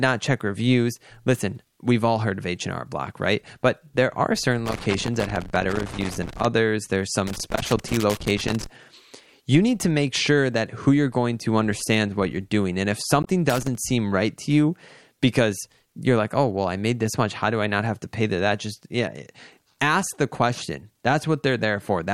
not check reviews. Listen, we've all heard of H&R Block, right? But there are certain locations that have better reviews than others. There's some specialty locations you need to make sure that who you're going to understand what you're doing. And if something doesn't seem right to you because you're like, oh, well, I made this much. How do I not have to pay that? That just, yeah. Ask the question. That's what they're there for.